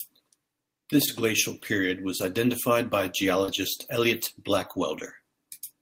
This glacial period was identified by geologist Eliot Blackwelder.